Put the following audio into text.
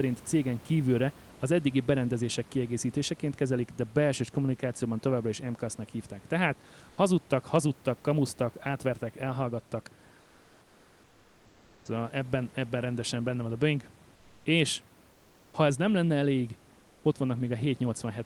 szerint cégen kívülre az eddigi berendezések kiegészítéseként kezelik, de belső kommunikációban továbbra is mks nak hívták. Tehát hazudtak, hazudtak, kamusztak, átvertek, elhallgattak. Szóval ebben, ebben rendesen benne van a Boeing. És ha ez nem lenne elég, ott vannak még a 787-esnek